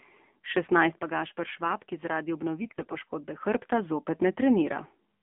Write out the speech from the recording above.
Šestnajst pa Gašper Švab, ki zaradi obnovitve poškodbe hrbta zopet ne trenira.